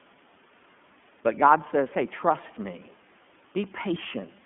But God says, hey, trust me. Be patient